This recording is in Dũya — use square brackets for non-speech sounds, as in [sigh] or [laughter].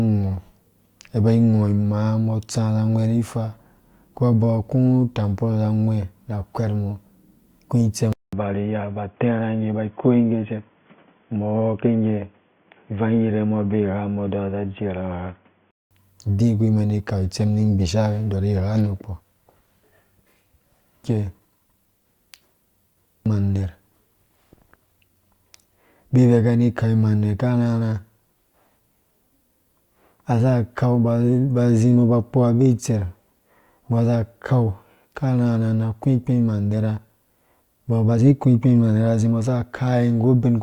iwɔɔ umɛn iba iwɛɛ imaa umbɔ atsara awee ri ifa ko abɔɔ aku utampol za angwɛ na akwɛr, mɔ na akú itsem a aba riiya aba aterha ngge iba ikoinggecɛ umbɔ awɔke ngge, ivang yingɛ umbɔ aka abee ighighaa, umbɔ adzerh aha udi kpi umɛn ki ni ikau itsem ni ingbisha ni idɔrhi igha nukpɔ. ikɛi imander bbirbɛ kani ikau imandea karharha [unintelligible] aza kau mbɔ aba akpo abi iser rmbɔ aza akau karkarha na aku ikpu imandera umbɔ aba azi umbɔ saka akayi nggu ubinkuse